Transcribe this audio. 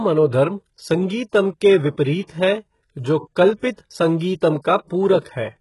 मनोधर्म संगीतम के विपरीत है, जो कल्पित संगीतम का पूरक है।